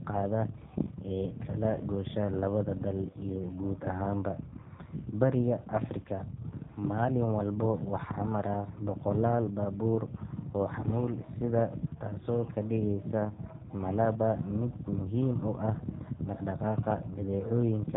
qaada ee u kala goosha labada dal iyo guud ahaan Bariga Afrika. Maalin walba waxaa mara boqolaal baabuur oo xamuul sida, taasoo ka dhigeysa Malaba mid muhiim u ah dhaqdhaqaaqa badeecooyinka